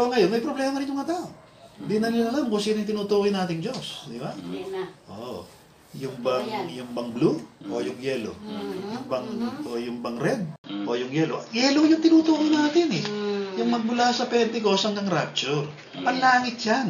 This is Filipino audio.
ngayon, may problema rin yung mata. Hindi na nila alam kung sino yung tinutukoy nating Diyos. Di ba? Hindi na. Oo. Yung bang, yung bang blue o mm-hmm. yung yellow? Mm-hmm. Yung bang, mm-hmm. o yung bang red o yung yellow? Yellow yung tinutukoy natin eh. Mm. Yung magmula sa Pentecost hanggang rapture. Panlangit yan.